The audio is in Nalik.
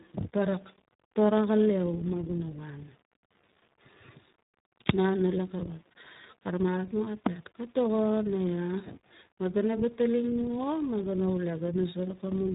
la toraaxaleu ma guna waan maa analak go ramarat maa ka piaat ka doxo niaya ma kana vataling nu xo magana wule kana suruk ramarat